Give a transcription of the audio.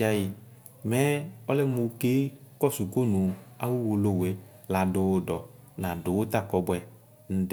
siayi mɛ ɔlɛ mʋke kɔsʋ kʋ nʋ awo iwolowue ladowʋ dɔ nadʋ wʋta kɔbʋɛ nʋdɛ